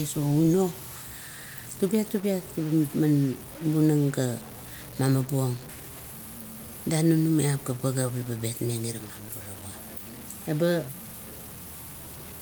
ties ouno, tubiat, tubiat baman bunang ga maguon dunununiap, ga pageap laba betmeng irama. Eba,